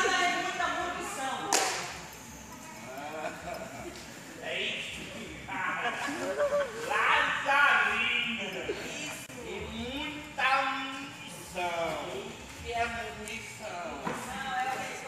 É isso, cara. Lazarino. Isso. E muita munição. E é munição. Não, é